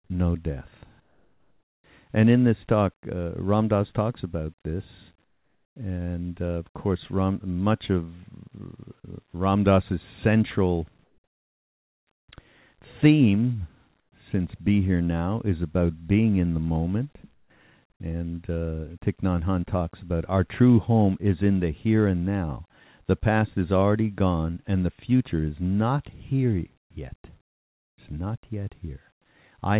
no death. And in this talk, uh, Ram Dass talks about this. And uh, of course, Ram, much of Ram Dass's central theme since Be Here Now is about being in the moment. And uh, Thich Nhat Hanh talks about our true home is in the here and now. The past is already gone, and the future is not here yet. It's not yet here. I